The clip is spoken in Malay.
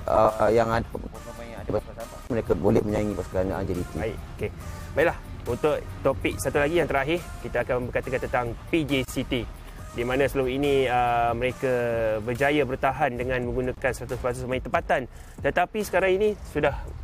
uh, uh, yang ada, yang ada Sabah. mereka boleh menyaingi pasukan JDT. Baik, okey. Baiklah, untuk topik satu lagi yang terakhir kita akan berkata-kata tentang PJCT di mana sebelum ini uh, mereka berjaya bertahan dengan menggunakan 100% pemain tempatan tetapi sekarang ini sudah